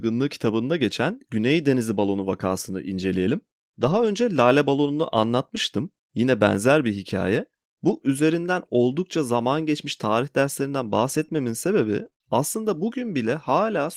Çılgınlığı kitabında geçen Güney Denizi Balonu vakasını inceleyelim. Daha önce Lale Balonu'nu anlatmıştım, yine benzer bir hikaye. Bu üzerinden oldukça zaman geçmiş tarih derslerinden bahsetmemin sebebi aslında bugün bile hala